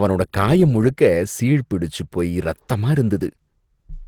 அவனோட காயம் முழுக்க சீழ்பிடிச்சு போயி ரத்தமா இருந்தது.